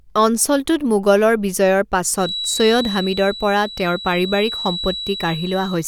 অঞ্চলটোত মোগলৰ বিজয়ৰ পাছত, চৈয়দ হামিদৰ পৰা তেওঁৰ পাৰিবাৰিক সম্পত্তি কাঢ়ি লোৱা